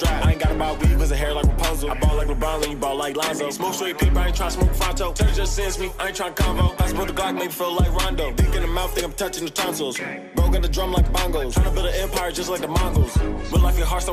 strap? I ain't got about weave, cause a hair like I ball like LeBron and you ball like Lonzo. Smoke straight people, I ain't tryna smoke Fonto. Thirty just sends me, I ain't tryna convo. I smoke the Glock, make me feel like Rondo. Dick in the mouth, think I'm touching the tonsils. Broke in the drum like bongos. Tryna build an empire just like the Mongols. But life your heart,